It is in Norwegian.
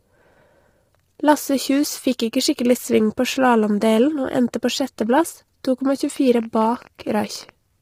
Lasse Kjus fikk ikke skikkelig sving på slalåmdelen, og endte på sjetteplass, 2,24 bak Raich.